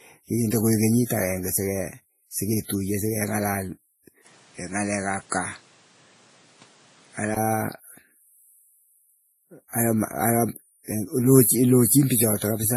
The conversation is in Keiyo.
kikinde koek kenyit ageng'e siketiye. Sikeng'alal ng'alek ap kaa araa lochiin pichotok kapisa.